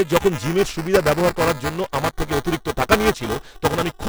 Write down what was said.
যখন জিমের সুবিধা ব্যবহার করার জন্য আমার থেকে অতিরিক্ত টাকা নিয়েছিল, তখন আমি খুব